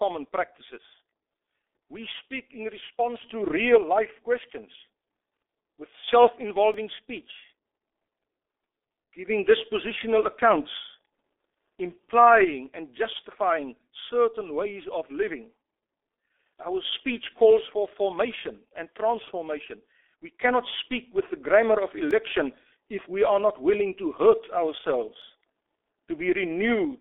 common practices. We speak in response to real life questions with self involving speech giving dispositional accounts, implying and justifying certain ways of living. Our speech calls for formation and transformation. We cannot speak with the grammar of election if we are not willing to hurt ourselves, to be renewed